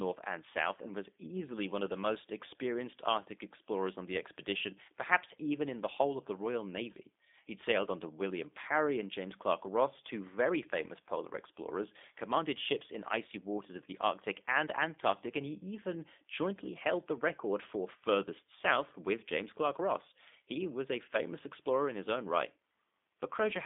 north and south, and was easily one of the most experienced Arctic explorers on the expedition, perhaps even in the whole of the Royal Navy. He'd sailed under William Parry and James Clark Ross, two very famous polar explorers, commanded ships in icy waters of the Arctic and Antarctic, and he even jointly held the record for furthest south with James Clark Ross. He was a famous explorer in his own right. But Crozier